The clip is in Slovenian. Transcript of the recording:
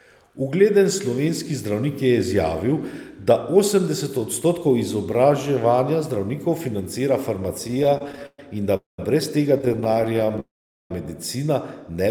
Ugleden slovenski zdravnik je izjavil, da osemdeset odstotkov izobraževanja zdravnikov financira farmacija in da brez tega denarja medicina ne